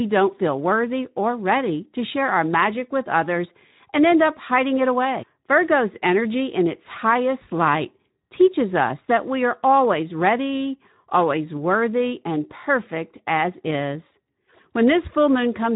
don't feel worthy or ready to share our magic with others and end up hiding it away. Virgo's energy in its highest light teaches us that we are always ready, always worthy, and perfect as is. When this full moon comes